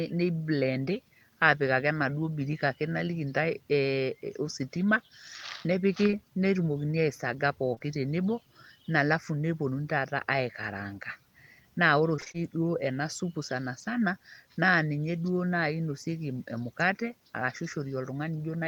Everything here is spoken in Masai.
nei blend aapik ake enaduoo birika naliki ntae ositima, nepiki, netumokini aisaga pookin tenebo. alafu neppuonunui taata aikaranga. naa ore duo oshi ena supu sanasana, naa ninye duo naaji inosieki emukate, arashu ishori oltungani ijo naaji